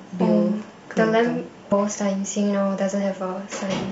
oh the lamp post I see you know doesn't have a sign